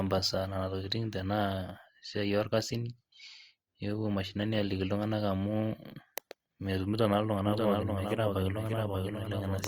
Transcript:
aisampasa Nena tokitin tenaa esiai irkasin, nipopuo mashinini aaliki iltunganak amu, metumoto naa iltunganak pookin, megira aabaiki iltunganak pookin ena